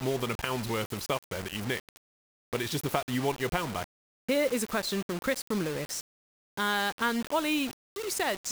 more than a pound's worth of stuff there that you've nicked. But it's just the fact that you want your pound back. Here is a question from Chris from Lewes. Uh, and Ollie, you said